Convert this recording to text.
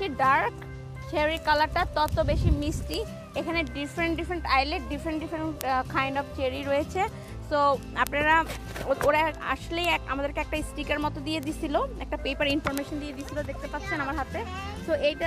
dark cherry কালারটা তত বেশি মিষ্টি এখানে ডিফারেন্ট ডিফারেন্ট আইলেট different different kind of cherry রয়েছে সো আপনারা ওরা আসলেই এক আমাদেরকে একটা স্টিকার মতো দিয়ে দিছিল একটা পেপার ইনফরমেশন দিয়ে দিছিল দেখতে পাচ্ছেন আমার হাতে সো এইটার